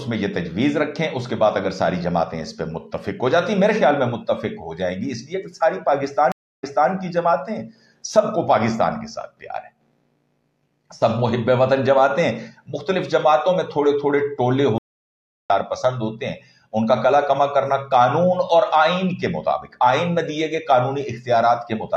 उसमें ये तजवीज़ रखें उसके बाद अगर सारी जमातें इस पर मुतफिक हो जाती मेरे ख्याल में मुतफिक हो जाएंगी इसलिए कि सारी पाकिस्तान की जमातें सबको पाकिस्तान के साथ प्यार है सब मुहब वतन जमातें मुख्तलिफ जमातों में थोड़े थोड़े टोले इंतशार पसंद होते हैं उनका कला कमा करना कानून और आइन के मुताबिक आइन में दिए गए कानूनी इख्तियार के